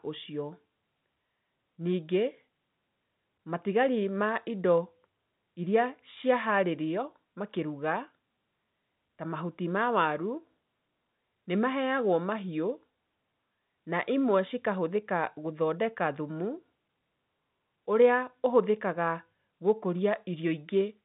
ũcio. Ningĩ matigari ma indo iria ciaharĩrio makĩruga ta mahuti ma waru nĩmaheyagwo mahiũ na imwe cikahũthĩka gũthondeka thumu ũrĩa ũhũthĩkaga gũkũria indo ingĩ